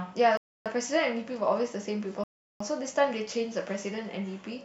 ya the president and v_p were always the same people so this time they change the president and v_p